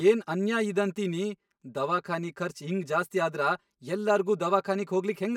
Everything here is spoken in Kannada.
ಏನ್ ಅನ್ಯಾಯ್ ಇದಂತೀನಿ, ದವಾಖಾನಿ ಖರ್ಚ್ ಹಿಂಗ್ ಜಾಸ್ತಿ ಆದ್ರ ಯಲ್ಲಾರ್ಗೂ ದವಾಖಾನಿಗ್ ಹೋಗ್ಲಿಕ್ಕ